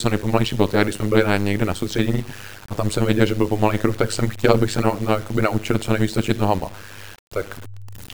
co nejpomalejší boty a když jsme byli na, někde na soustředění a tam jsem věděl, že byl pomalý kruh, tak jsem chtěl, abych se na, na, jakoby naučil co nejvíc točit nohama. Tak